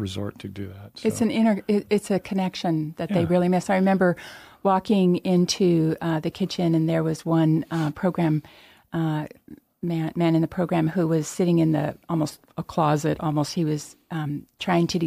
resort to do that. So. It's an inner, it, it's a connection that yeah. they really miss. I remember walking into uh, the kitchen and there was one uh, program uh, man, man in the program who was sitting in the almost a closet. Almost he was um, trying to